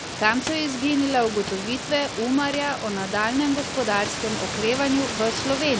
Kam so izginile ugotovitve Umarja o nadaljnjem gospodarskem okrevanju v Sloveniji?